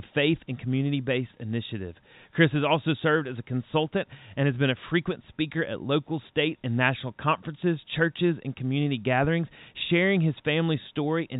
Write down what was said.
Faith and Community Based Initiative. Chris has also served as a consultant and has been a frequent speaker at local, state, and national conferences, churches, and community gatherings, sharing his family's story and